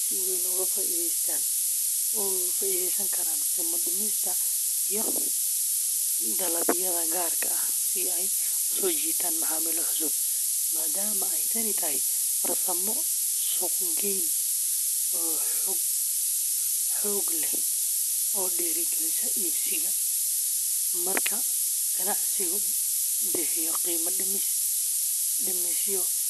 si weyn uga faa'iideysan karaan qiimo-dhimisyada iyo dalabyada gaarka ah si ay u soo jiitaan macaamiil cusub, maadaama ay tani tahay farsamo suuq-geyn oo xoog leh oo dhiirrigelisa iibsiga. Marka ganacsigu bixiyo qiimo-dhimisyo